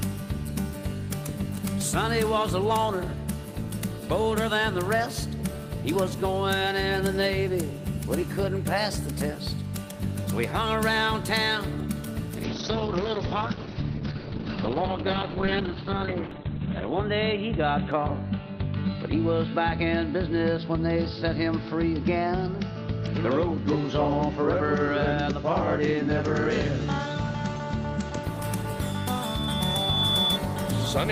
Sonny was a loner, bolder than the rest. He was going in the Navy, but he couldn't pass the test. So he hung around town and he sold a little pot. The law got wind of Sonny, and one day he got caught. But he was back in business when they set him free again. The road goes on forever and the party never ends.